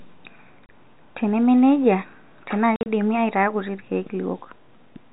Tenemenejia, tenaaa keidimi aitaa kuti ilkeek liwok .